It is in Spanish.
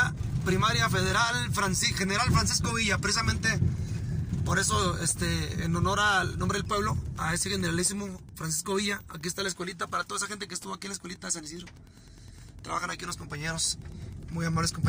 primaria federal General Francisco Villa, precisamente por eso, este, en honor al nombre del pueblo, a ese generalísimo Francisco Villa, aquí está la escuelita para toda esa gente que estuvo aquí en la escuelita de San Isidro. Trabajan aquí unos compañeros muy amables